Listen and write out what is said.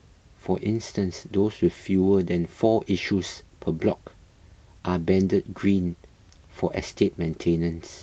for instance those with fewer than four issues per block are banded green for estate maintenance